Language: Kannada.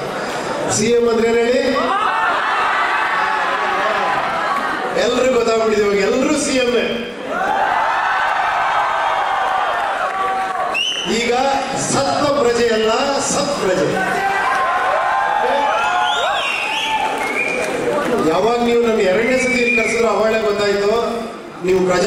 ಸಿ ಎಂ ಅಂದ್ರೆ ಹೇಳಿ ಎಲ್ರಿಗೂ ಗೊತ್ತಾಗ್ಬಿಟ್ಟಿದೆ ಇವಾಗ ಎಲ್ಲರೂ ಸಿ ಎಂ ಈಗ ಸತ್ವ ಪ್ರಜೆ ಅಲ್ಲ ಸತ್ ಪ್ರಜೆ ಯಾವಾಗ ನೀವು ನನ್ನ ಎರಡನೇ ಸತಿ ಕರೆಸಿದ್ರು ಅವಾಗಲೇ ಗೊತ್ತಾಯ್ತು ನೀವು